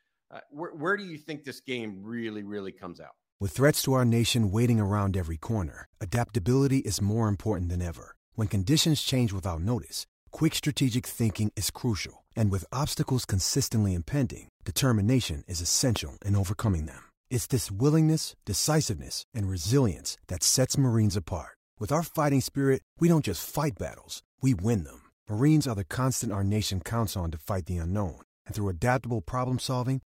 Uh, where, where do you think this game really, really comes out? With threats to our nation waiting around every corner, adaptability is more important than ever. When conditions change without notice, quick strategic thinking is crucial. And with obstacles consistently impending, determination is essential in overcoming them. It's this willingness, decisiveness, and resilience that sets Marines apart. With our fighting spirit, we don't just fight battles, we win them. Marines are the constant our nation counts on to fight the unknown. And through adaptable problem solving,